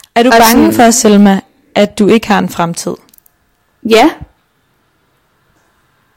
Er du og bange sådan, for, Selma, at du ikke har en fremtid? Ja